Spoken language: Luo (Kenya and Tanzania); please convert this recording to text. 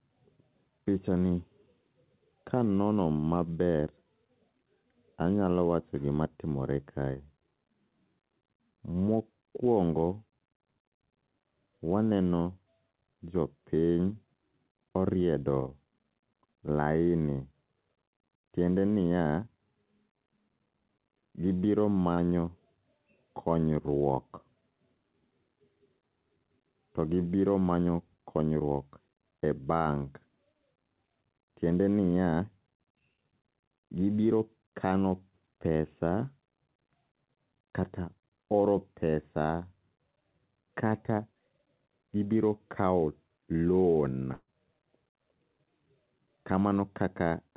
picha ni kanono maber, anyalo wacho gima timore kae. Mokwongo waneno jopiny oriedo laini, tiende niya, gibiro manyo konyruok. To gibiro manyo konyruok e bank, tiende niya, gibiro kano pesa kata oro pesa kata gibiro kawo loan. Kamano kaka